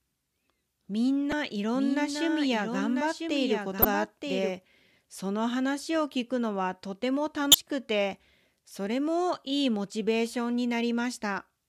みんないろんな趣味や頑張っていることがあって、その話を聞くのはとても楽しくて、それもいいモチベーションになりました。